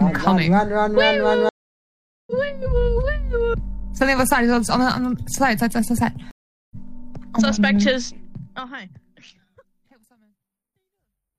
run, coming. run, run, run, wee, run, wee, run, run, run, run! It's on the other side. It's on the, on the side, side, side, side, side. Oh, Suspect is. Oh, hi. hey, what's up, man? How you doing?